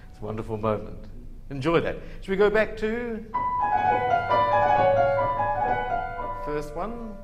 wonderful moment. Enjoy that. Should we go back to first one?